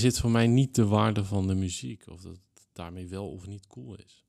zit voor mij niet de waarde van de muziek, of dat het daarmee wel of niet cool is.